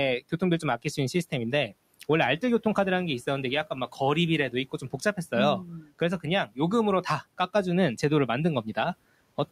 교통비를 좀 아낄 수 있는 시스템인데 원래 알뜰 교통카드라는 게 있었는데 이게 약간 막 거리비례도 있고 좀 복잡했어요. 음. 그래서 그냥 요금으로 다 깎아주는 제도를 만든 겁니다. 어떤